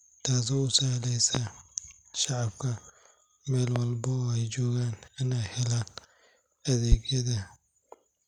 Taasoo u sahleysa shacabka meel walba oo ay joogaan kana hela adeegyada